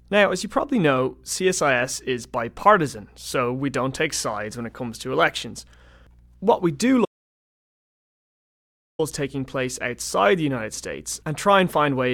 Now, as you probably know, CSIS is bipartisan, so we don't take sides when it comes to elections. What we do look taking place outside the United States and try and find ways